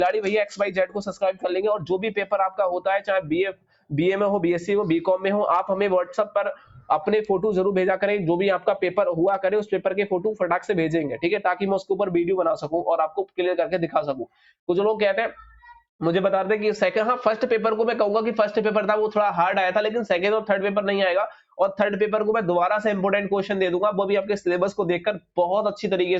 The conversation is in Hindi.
खिलाड़ी भैया एक्स वाई जेड को सब्सक्राइब कर लेंगे और जो भी पेपर आपका होता है चाहे बी एफ बी ए में हो बी एस सी हो बी कॉम में हो आप हमें व्हाट्सअप पर अपने फोटो जरूर भेजा करें जो भी आपका पेपर हुआ करे उस पेपर के फोटो फटाक से भेजेंगे ठीक है ताकि मैं उसके ऊपर वीडियो बना सकूँ और आपको क्लियर करके दिखा सकूँ कुछ लोग कहते हैं मुझे बता दें कि सेकंड हाँ फर्स्ट पेपर को मैं कहूंगा कि फर्स्ट पेपर था वो थोड़ा हार्ड आया था लेकिन सेकंड और थर्ड पेपर नहीं आएगा और थर्ड पेपर को मैं दोबारा से इंपॉर्टेंट क्वेश्चन दे दूंगा वो भी आपके सिलेबस को देखकर बहुत अच्छी तरीके